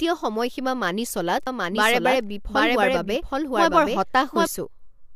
সময়সীমা মানি চলাত বাৰে বাৰে বিফল হোৱাৰ বাবে মই বৰ হতাশ হৈছোঁ।